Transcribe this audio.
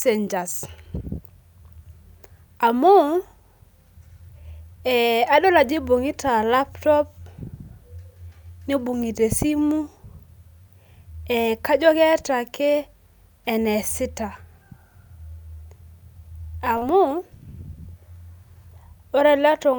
passengers amu ee adol ajo ibung'ita laptop nibung'ita esimu.ee kajo keeta ake eneesita. amu ore ele